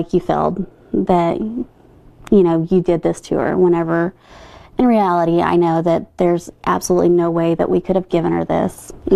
like you failed, that, you know, you did this to her whenever. In reality, I know that there's absolutely no way that we could have given her this. You